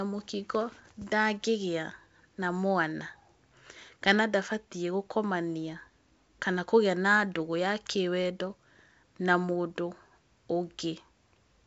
mũkingo ndangĩgĩa na mwana kana ndabatiĩ gũkomania kana kũgĩa na ndũgũ ya kĩwendo na mũndũ ũngĩ.